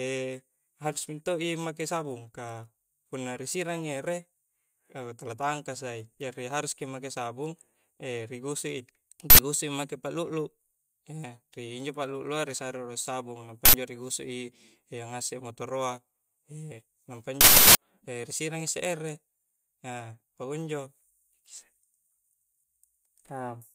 harus mento i make sabung ka punna ri sirangi ere tala tangkasai jari harus ki make sabung ri gusuki-ri gusuk i make paklukluk, ri injo paklukluk a risare ro sabung nampa injo ri gusuk i iya ngasek motoroa nampa injo risirang isse ere, pakunjo